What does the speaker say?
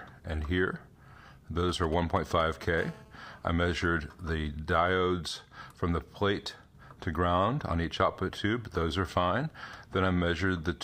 and here. Those are 1.5K. I measured the diodes from the plate to ground on each output tube. Those are fine. Then I measured the